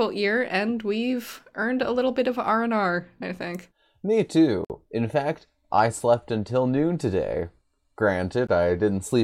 year, and we've earned a little bit of R and R, I think. Me too. In fact, I slept until noon today. Granted, I didn't sleep